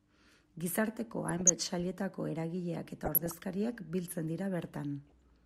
Gizarteko hainbat sailetako eragileak eta ordezkariak biltzen dira bertan.